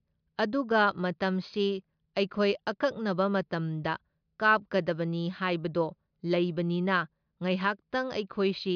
ꯑꯗꯨꯒ ꯃꯇꯝꯁꯤ ꯑꯩꯈꯣꯏ ꯑꯀꯛꯅꯕ ꯃꯇꯝꯗ ꯀꯥꯞꯀꯗꯕꯅꯤ ꯍꯥꯏꯕꯗꯣ ꯂꯩꯕꯅꯤꯅ ꯉꯥꯏꯍꯥꯛꯇꯪ ꯑꯩꯈꯣꯏꯁꯤ